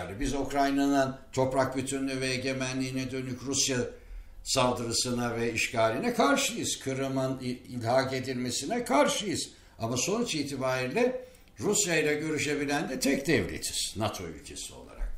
Biz Ukrayna'nın toprak bütünlüğü ve egemenliğine dönük Rusya saldırısına ve işgaline karşıyız. Kırım'ın ilhak edilmesine karşıyız. Ama sonuç itibariyle Rusya ile görüşebilen de tek devletiz NATO ülkesi olarak.